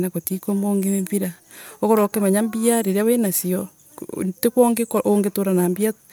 gutikuo mungimbira. Ukorwe ukimenya mbia riria wina cio tikwa ungituura na mbia